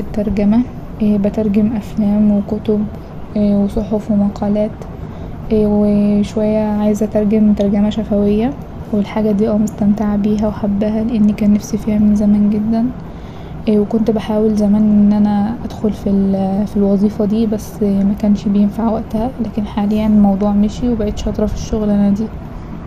الترجمة بترجم أفلام وكتب وصحف ومقالات وشوية عايزة اترجم ترجمة شفوية والحاجة دي اه مستمتعة بيها وحباها لأن كان نفسي فيها من زمان جدا وكنت بحاول زمان إن أنا ادخل في ال- في الوظيفة دي بس مكانش بينفع وقتها لكن حاليا الموضوع مشي وبقيت شاطرة في الشغلانة دي.